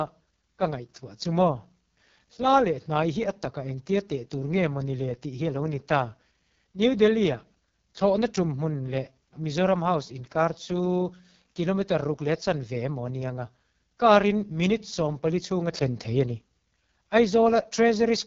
ka ngai thua chumo hla le nai hi ataka engtia te tur nge moni le ti hi lo ni ta new delhi a thaw na tum mun le mizoram house in kar chu kilometer ruk le chan ve monianga karin minute som pali chunga thlen thei ani aizola treasury